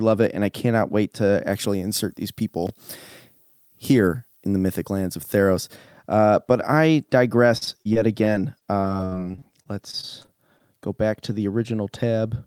love it, and I cannot wait to actually insert these people here in the mythic lands of Theros. Uh, but I digress yet again. Um, let's go back to the original tab,